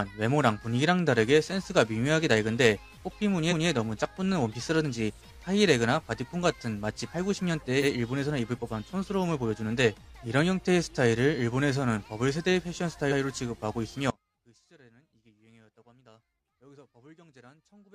외모랑 분위기랑 다르게 센스가 미묘하게 낡은데 뽑기 무늬에 너무 짝붙는 원피스라든지 하이레그나 바디폰 같은 마치 8,90년대 일본에서는 입을 법한 촌스러움을 보여주는데 이런 형태의 스타일을 일본에서는 버블 세대의 패션 스타일로 취급하고 있으며